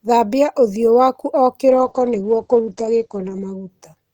Thambia ũthiũĩ waku o kĩroko nĩguo kũruta gĩko na maguta.